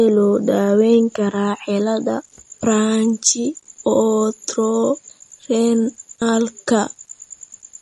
loo daweyn karaa cilada branchiootorenalka?